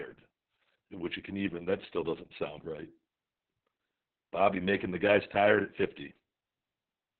which you can even, that still doesn't sound right. Bobby making the guys tired at 50.